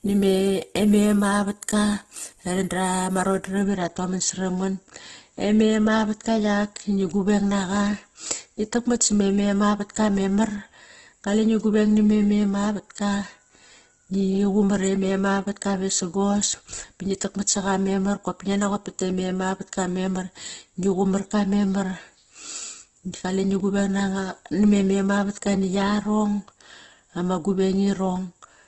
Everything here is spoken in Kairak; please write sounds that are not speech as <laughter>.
name mem avatka. <unintelligible> Ama rondarap irataman saram ngan e mem avatka yak, ngi guveng na qa, ngit tak mat same mem avatka memar. Kale ngi guveng name mem avatka. Ngi qumar e mem avatka vesagos. Ba ngit takmat saqa memar kopki ngiat naqot pat e mem avatka memar. Ngi qumar ka memar. Qale ngi guveng naqa, name me mem avatka na yarong ama guveng irong.